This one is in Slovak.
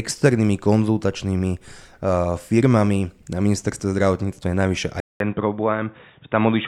externými konzultačnými uh, firmami na ministerstve zdravotníctva je najvyššie aj ten problém, že tam odišlo